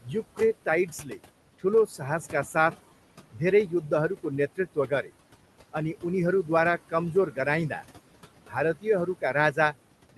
युक्रेटाइड्सले ठुलो साहसका साथ धेरै युद्धहरूको नेतृत्व गरे, अनि उनीहरूद्वारा कमजोर गराइँदा, भारतीयहरूका राजा